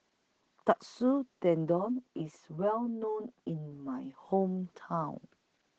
Katsu Tendon IS Well known in My Hometown